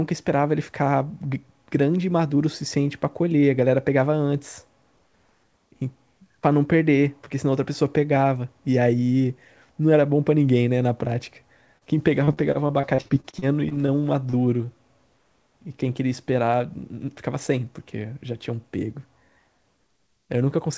nunca esperava ele ficar g- grande e maduro o suficiente pra colher. A galera pegava antes. Pra não perder, porque senão outra pessoa pegava. E aí não era bom pra ninguém, né, na prática. Quem pegava, pegava um abacate pequeno e não um maduro. E quem queria esperar hum, ficava sem, porque já tinham pego. Eu nunca consegui